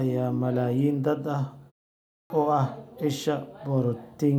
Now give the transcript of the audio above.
ayaa malaayiin dad ah u ah isha borotiinka.